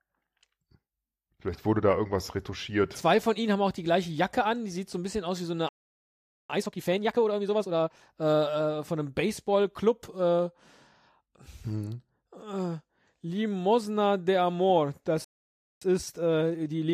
Vielleicht wurde da irgendwas retuschiert. Zwei von ihnen haben auch die gleiche Jacke an. Die sieht so ein bisschen aus wie so eine Eishockey-Fan-Jacke oder irgendwie sowas oder äh, äh, von einem Baseball-Club. Äh, hm. äh, Limosna de Amor. Das ist äh, die